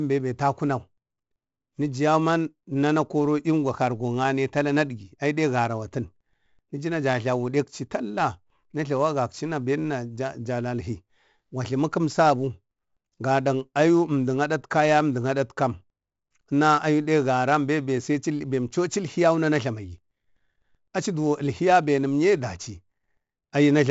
bembe atu kunau ni ja man nana koro ingwa kargun tala nadgi ay dik garawatin wuci ja jlawi dekci talla nu jlawuna ja lalhi gwa jlamukum sabu gadaeng ayu emdik adatkaya emdik adatkam, na ayu dang garan bebe se ci bem co acilhuna najlami aci duwo elhiya be nem ye daci ay na